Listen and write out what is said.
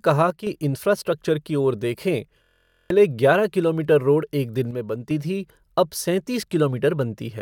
कहा कि इंफ़्रास्ट्रक्चर की ओर देखें पहले ग्यारह किलोमीटर रोड एक दिन में बनता था, अब सैंतीस किलोमीटर बनता है।